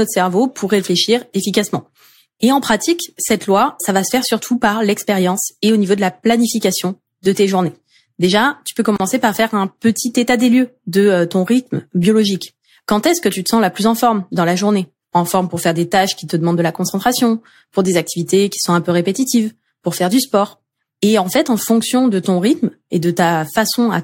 notre cerveau pour réfléchir efficacement. Et en pratique, cette loi, ça va se faire surtout par l'expérience et au niveau de la planification de tes journées. Déjà, tu peux commencer par faire un petit état des lieux de euh, ton rythme biologique. Quand est-ce que tu te sens la plus en forme dans la journée En forme pour faire des tâches qui te demandent de la concentration, pour des activités qui sont un peu répétitives, pour faire du sport. Et en fait, en fonction de ton rythme et de ta façon à